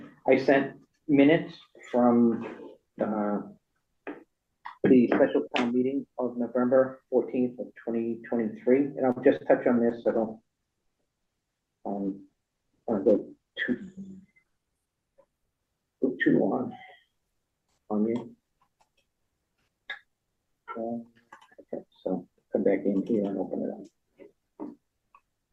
I sent minutes from uh, the special town meeting of November 14th of 2023. And I'll just touch on this. I don't want to go too, go too long on you okay, so come back in here and open it